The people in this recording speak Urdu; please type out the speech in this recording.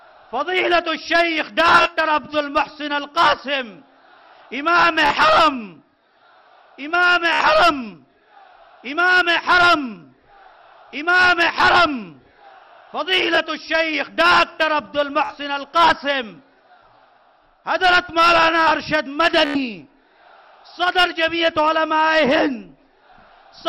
فضيلة الشيخ دكتور عبد المحسن القاسم إمام حرم إمام حرم إمام حرم إمام حرم فضيلة الشيخ دكتور عبد المحسن القاسم حضرت مولانا ارشد مدني صدر جمعية علماء هند